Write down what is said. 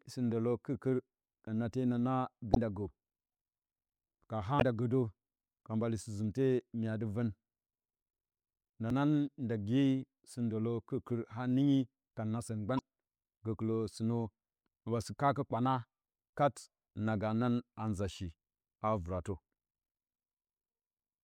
sɨ ndələ kɨrkɨr, ka nate na naa nda gəi ka haa nda gədə ka mbale sɨ zɨmte mya a dɨ və na nan nda gi sɨ ndələ kɨr kɨr, ha nɨnyi ka naa sə gban gəkɨlə sɨnə kaɓa sɨ kaakə kpanə na ga nan gəkɨlə sɨnə kaaɓa sɨ kaakə kpana kat naga nan a haa nzashi a vɨratə.